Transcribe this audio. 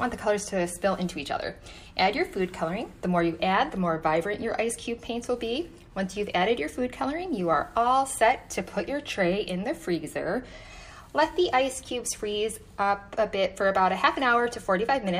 want the colors to spill into each other. Add your food coloring. The more you add, the more vibrant your ice cube paints will be. Once you've added your food coloring, you are all set to put your tray in the freezer. Let the ice cubes freeze up a bit for about a half an hour to 45 minutes